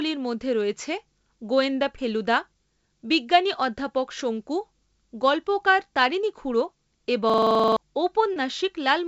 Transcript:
মধ্যে রয়েছে গোয়েন্দা ফেলুদা, বিজ্ঞানী অধ্যাপক শঙ্কু, গল্পকার তারিণী খুড়ো এবং ঔপন্যাসিক